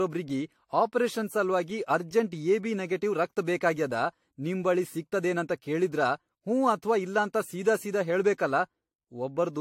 ಬಳಗ್ರೊಬ್ರಿಗಿ operation ಸಲ್ವಾಗಿ urgent A B. Negative ರಕ್ತ್ ಬೇಕಾಗ್ಯಾದ ನಿಮ್ ಬಳಿ ಸಿಗ್ತದೇನಂತ ಕೇಳಿದ್ರ ಹ್ಞೂ ಅಥ್ವಾ ಇಲ್ಲಾಂತ ಸೀದಾಸೀದಾ ಹೇಳಬೇಕಲಾ. ಒಬ್ಬರ್ದು